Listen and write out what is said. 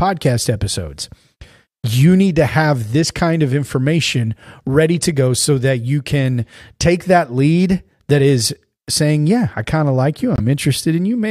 podcast episodes. You need to have this kind of information ready to go so that you can take that lead that is saying, Yeah, I kind of like you. I'm interested in you. Maybe